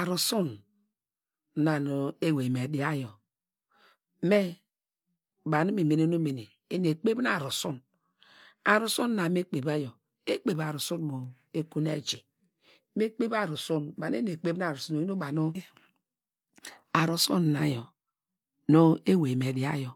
Arusu̱n na nu ewey me dia yor, me ba nu mi mene umene kpeva arusun, ekpev arusu̱n mu ekun eji, me kpev arusu̱n oyin banu, arusun na yor nu ewey me dia yor,